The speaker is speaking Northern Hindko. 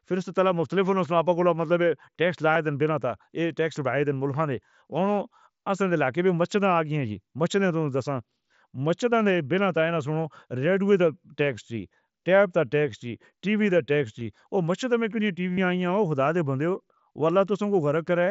فیر توں مسلماناں نے اپنا مطلب ٹیکس لگا دینا۔ تب ایہ ٹیکس وڈے دیساں وچ ہو۔ آسان لا کے وی مشیناں آ گئیاں۔ جی مشیناں تاں مچھلیاں وی نا تو نا سنو۔ Radio tax the type the tax. TV دا ٹیکس جو مسجد وچ کنی ٹیوی آئی ہو، خدا بندے والا تو سنگھ خرید کر